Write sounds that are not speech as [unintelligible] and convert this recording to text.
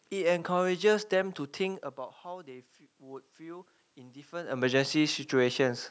it encourages them to think about how they [unintelligible] would feel in different emergency situations